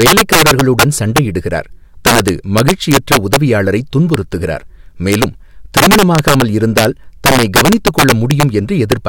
வேலைக்காரர்களுடன் சண்டையிடுகிறார், தனது மகிழ்ச்சியற்ற உதவியாளரை துன்புறுத்துகிறார், மேலும் திருமணமாகாமல் இருந்தால் தன்னை கவனித்துக் கொள்ள முடியும் என்று